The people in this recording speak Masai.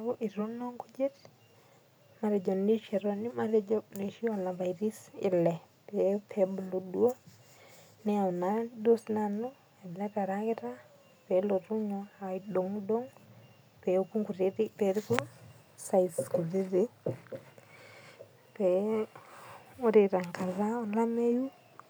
etuno nkujit matejo noshi olapaitin ile pebulu duo. Neyau sii duo ele tarakita pelotu naa aidong'i dong' peeku nkititik size kutitik pee ore tenkata olameyu